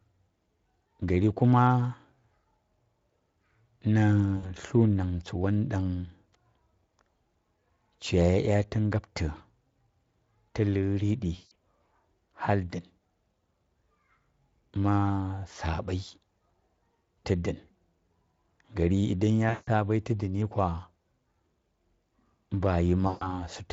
gari kuma nə tlu namtsə wonca yi ɗya tə ngo tə tə ləridi hol dən kuma wo saɓai tə dəni kwa bayi sutu